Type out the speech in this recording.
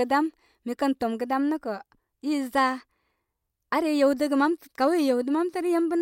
dam nə kə' i za, aa re yewdəgə mam, kaw i yewdə mamtər